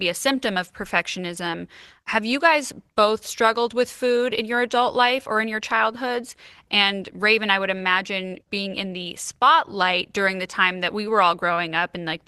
a symptom of perfectionism, have you guys both struggled with food in your adult life or in your childhoods? And Raven, I would imagine being in the spotlight during the time that we were all growing up in like